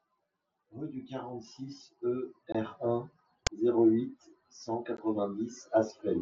Rue du quarante-six e R.un., zéro huit, cent quatre-vingt-dix Asfeld